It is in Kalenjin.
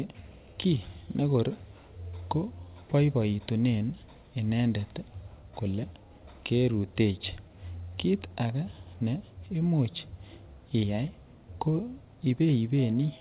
kit ne kor ko boiboitunen inendet kole Ke rutechi kit ake ne Imuch iyai ko iboi benii